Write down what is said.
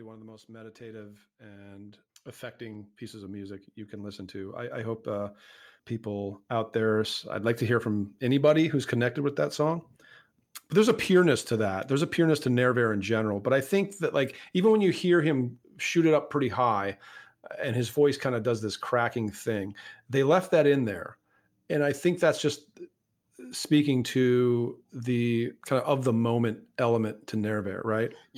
one of the most meditative and affecting pieces of music you can listen to. I, I hope uh, people out there, I'd like to hear from anybody who's connected with that song. But there's a pureness to that. There's a pureness to Nervair in general. But I think that, like, even when you hear him shoot it up pretty high uh, and his voice kind of does this cracking thing, they left that in there. And I think that's just speaking to the kind of of the moment element to Nervair, right?